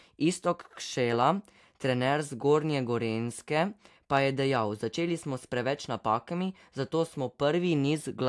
Iztok Kšela, trener Zgornje Gorenjske, pa je dejal: "Začeli smo s preveč napakami, zato smo prvi niz